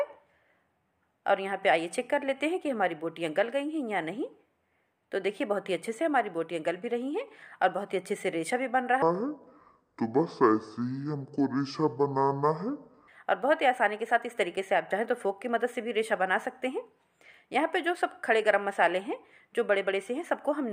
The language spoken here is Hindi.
है और यहाँ पे आइए चेक कर लेते हैं कि हमारी बोटियाँ गल गई हैं या नहीं तो देखिए बहुत ही अच्छे से हमारी बोटियाँ गल भी रही हैं और बहुत ही अच्छे से रेशा भी बन रहा है तो बस ऐसे ही हमको रेशा बनाना है और बहुत ही आसानी के साथ इस तरीके से आप चाहें तो फोक की मदद से भी रेशा बना सकते हैं यहाँ पे जो सब खड़े गरम मसाले हैं जो बड़े बड़े से हैं सबको हम